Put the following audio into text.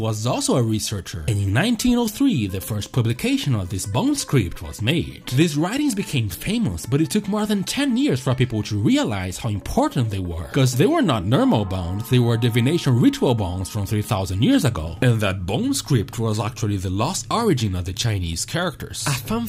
was also a researcher, and in 1903 the first publication of this bone script was made. These writings became famous, but it took more than 10 years for people to realize how important they were, because they were not normal bones, they were divination ritual bones from 3000 years ago, and that bone script was actually the lost origin of the Chinese characters. A fun